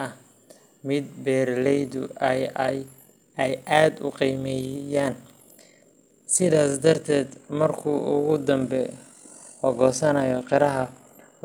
ah mid beeraleydu ay aad u qiimeeyaan. Sidaas darteed, markuu ugu dambeyn goosanayo qaraha,